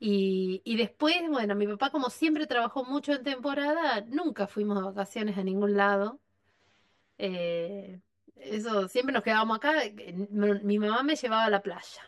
Y, y después, bueno, mi papá como siempre trabajó mucho en temporada, nunca fuimos de vacaciones a ningún lado. eh, eso, siempre nos quedábamos acá. eh, Mi mi mamá me llevaba a la playa,